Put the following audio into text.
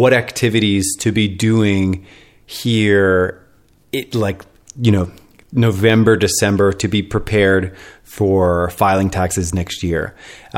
activities to be doing here it like you know november december to be prepared for filing taxes next year